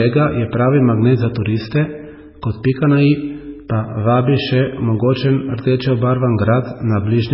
lega je pravi magnet za turiste, kot pika na i pa vabi še mogočen rdeče obarvan grad na bližnjem